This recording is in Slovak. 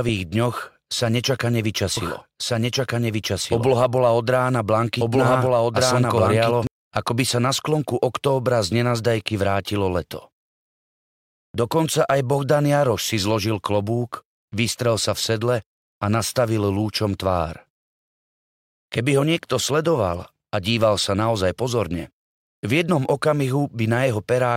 dňoch sa nečakane vyčasilo. Obloha bola od rána blankitná a slnko hrialo, ako by sa na sklonku októbra z nenazdajky vrátilo leto. Dokonca aj Bohdan Jaroš si zložil klobúk, vystrel sa v sedle a nastavil lúčom tvár. Keby ho niekto sledoval a díval sa naozaj pozorne, v jednom okamihu by na jeho perách